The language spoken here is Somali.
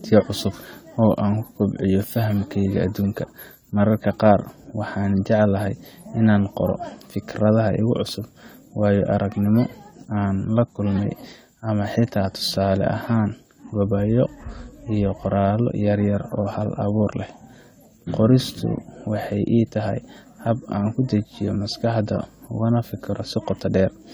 cusub oo aan ku kobciyo fahamkayga adduunka. Mararka qaar, waxaan jeclahay inaan qoro fikradaha igu cusub, waayo aragnimo aan la kulmay, ama xitaa tusaale ahaan gabayo iyo qoraallo yar yar oo hal abuur leh. Qoristu waxay ii tahay hab aan ku dejiyo maskaxda, ugana fekero si qoto dheer.